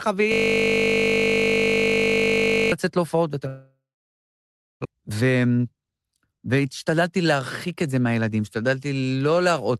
וים לצאת להופעות ואתה ו... והשתדלתי להרחיק את זה מהילדים, השתדלתי לא להראות